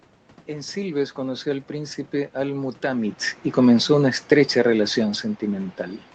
En Silves conoció al príncipe Al-Mutámid y comenzó una estrecha relación sentimental.